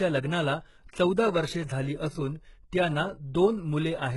लग्नाला चौदा वर्षे झाली असून त्यांना दोन मुले